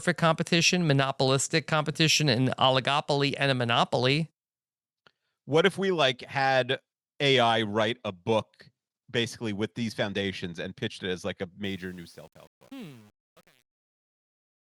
competition, monopolistic competition, and oligopoly and a monopoly. What if we like had AI write a book basically with these foundations and pitched it as like a major new self-help book? Hmm. Okay. So what would the